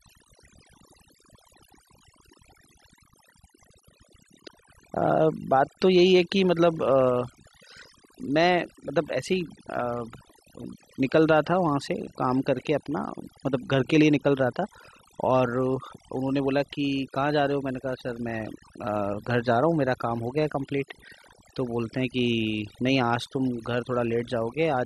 अ, बात तो यही है कि मतलब अ, मैं मतलब ऐसे ही अ, निकल रहा था वहाँ से काम करके अपना मतलब घर के लिए निकल रहा था और उन्होंने बोला कि कहाँ जा रहे हो मैंने कहा सर मैं अ, घर जा रहा हूँ मेरा काम हो गया है complete तो बोलते हैं कि नहीं आज तुम घर थोड़ा लेट जाओगे आज